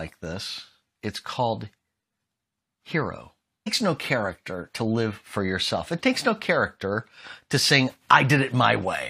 like this. It's called hero. takes no character to live for yourself. It takes no character to sing, I did it my way.